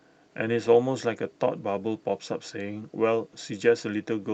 and it's almost like A thought bubble pops up saying well she just A little girl